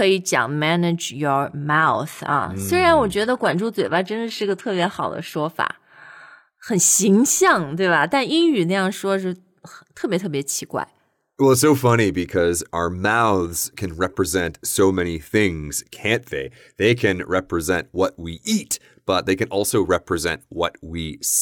以讲 manage your mouth 啊。嗯、虽然我觉得管住嘴巴真的是个特别好的说法，很形象，对吧？但英语那样说是特别特别奇怪。Well, uh, it's so funny because our mouths can represent so many things, can't they? They can represent what we eat, but they can also represent what we